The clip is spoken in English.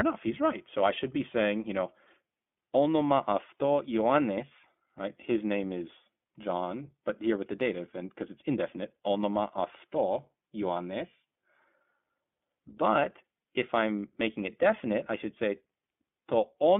enough, he's right. So I should be saying, you know, onoma afto Ioannes, right? His name is John, but here with the dative and because it's indefinite, onoma afto Ioannes. But if I'm making it definite, I should say to